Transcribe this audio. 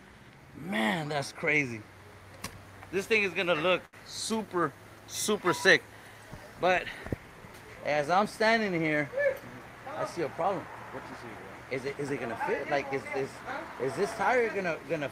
Man, that's crazy. This thing is gonna look super, super sick. But as I'm standing here. I see a problem. What you see, bro? Is it is it gonna fit? Like is this is this tire gonna gonna